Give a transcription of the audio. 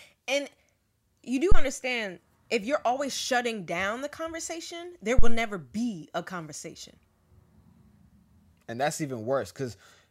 And you do understand if you're always shutting down the conversation, there will never be a conversation. And that's even worse because